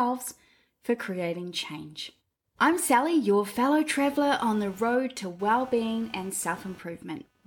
for creating change. I'm Sally, your fellow traveler on the road to well-being and self-improvement.